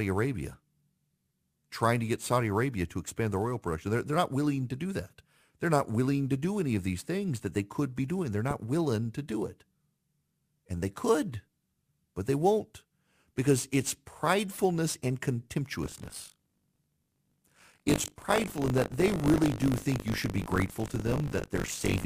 Arabia, trying to get Saudi Arabia to expand their oil production. They're, they're not willing to do that. They're not willing to do any of these things that they could be doing. They're not willing to do it. And they could, but they won't because it's pridefulness and contemptuousness it's prideful in that they really do think you should be grateful to them that they're saving